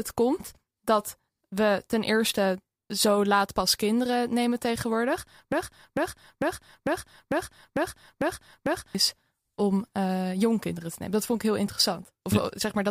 het komt dat we ten eerste zo laat pas kinderen nemen tegenwoordig. Maar is om uh, eh, jong kinderen te nemen. Dat vond ik heel interessant. Of zeg maar